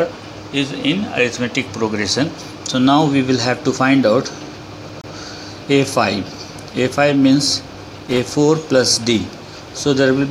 is in arithmetic progression so now we will have to find out a5 a5 means a4 plus d so there will